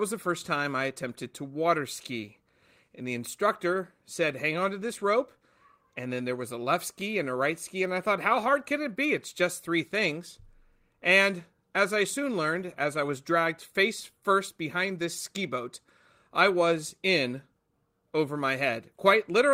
was the first time I attempted to water ski. And the instructor said, Hang on to this rope. And then there was a left ski and a right ski. And I thought, How hard can it be? It's just three things. And as I soon learned, as I was dragged face first behind this ski boat, I was in over my head, quite